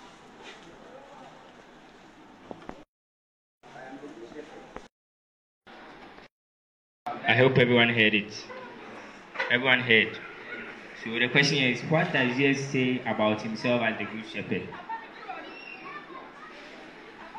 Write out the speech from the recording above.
I hope everyone heard it. Everyone heard. So the question is, what does Jesus say about himself as the Good Shepherd?